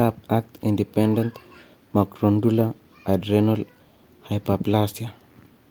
acth independent macronodular adrenal hyperplasia?